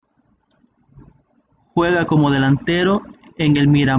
Juega como delantero en el Miramar